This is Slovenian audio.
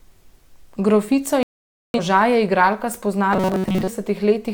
Grofico moža je igralka spoznala v tridesetih letih